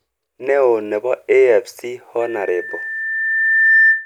Neo nebo AFC Hon.